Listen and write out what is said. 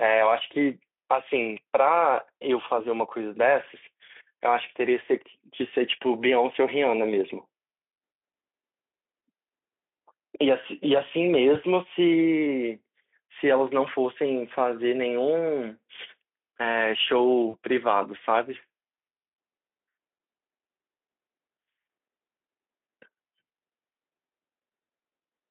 é, eu acho que assim, pra eu fazer uma coisa dessas, eu acho que teria ser- que ser tipo Beyoncé ou Rihanna mesmo. E assim, e assim mesmo, se se elas não fossem fazer nenhum é, show privado, sabe?